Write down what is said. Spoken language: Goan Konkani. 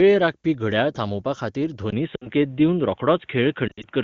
वेळ राखपी घड्याळ थांबोवपा खातीर ध्वनी संकेत दिवन रोखडोच खेळ खंडीत